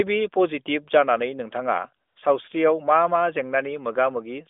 positive जानानै नोंथाङा सावस्रिआव मा मा जेंनानि मोगा मोगि